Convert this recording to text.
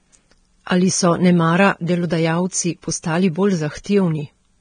Ali so nemara delodajalci postali bolj zahtevni?